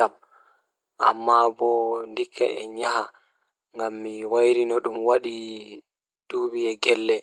kam amma bo ndikka en yaha Mi waɗataa e jaɓe